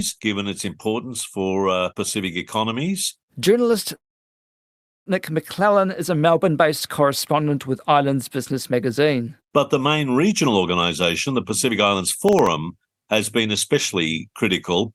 given its importance for uh, Pacific economies. Journalist Nic Maclellan is a Melbourne based correspondent with Islands Business magazine. But the main regional organisation, the Pacific Islands Forum, has been especially critical